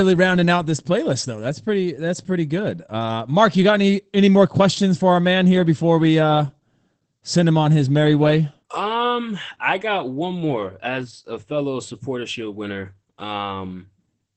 rounding out this playlist though. That's pretty. That's pretty good. Uh, Mark, you got any any more questions for our man here before we uh, send him on his merry way? Um, I got one more as a fellow supporter shield winner. Um,